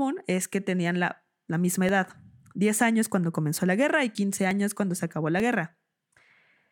común es que tenían la, la misma edad, 10 años cuando comenzó la guerra y 15 años cuando se acabó la guerra.